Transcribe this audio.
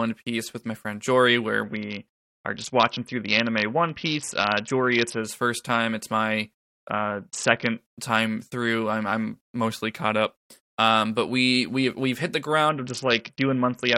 One Piece with my friend Jory, where we are just watching through the anime One Piece. Uh, Jory, it's his first time. It's my uh, second time through. I'm I'm mostly caught up. Um, but we we we've hit the ground of just like doing monthly